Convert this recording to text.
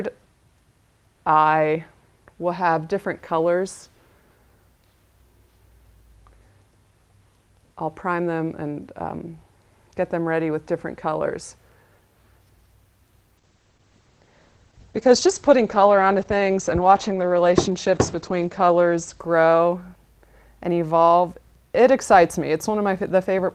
I will have different colors. I'll prime them and um, get them ready with different colors. Because just putting color onto things and watching the relationships between colors grow and evolve it excites me. It's one of my the favorite